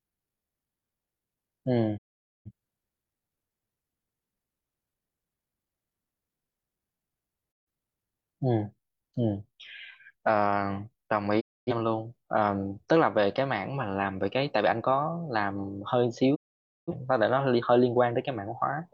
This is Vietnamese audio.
ừ ừ ừ Ờ, đồng ý em luôn Ờ, tức là về cái mảng mà làm về cái tại vì anh có làm hơi xíu có thể nó li- hơi liên quan tới cái mảng hóa